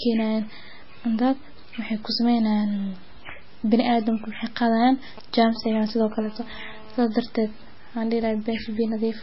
nadiif